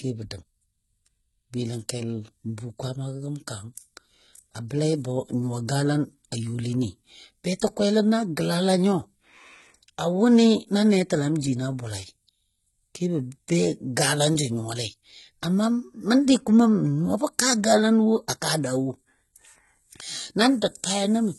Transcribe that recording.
kebɔ dəm. Bɨləngkel n bu Kwaamagɔ gəm kang a bəlaibɔ n nyuwa galan a youlini. Betɔ kwelənɔ a gəlala nyo a wʊnɨ na netəlam jinɔ a bʊlai, kebɔ be galan jə nyuwalei, amma məndi kuma mən nyuwabɔ kaa galan wo a kaa daa wo, nan dəg kaya na mə